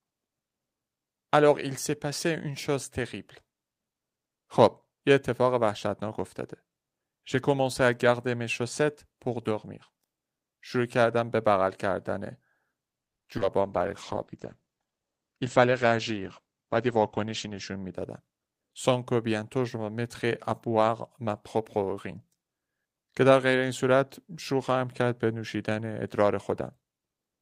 الوغ ایل سه پسه اون شاز تقیبل خب یه اتفاق وحشتناک افتاده جه کمانسه گرده مشوست پر دورمیر شروع کردم به بغل کردن جورابان برای خوابیدم ایل فلی غجیر بعد یه واکنشی نشون میدادم سانکو تو جما متخه ابواغ ما که در غیر این صورت شروع خواهم کرد به نوشیدن ادرار خودم